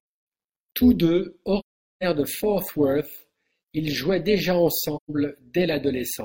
Tous deux originaires de Forth Worth, ils jouaient déjà ensemble dès l'adolescence.